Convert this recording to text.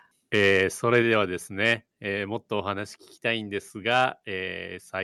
えー、それではですね、えー、もっとお話聞きたいんですが、えー、最